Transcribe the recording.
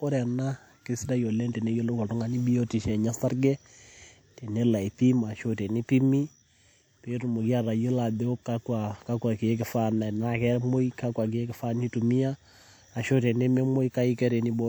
ore ena naa kisidai teneyiolou otung'ani biotisho enye orsage ,pee tumoki atayiolo ajo kakwa keek ifaa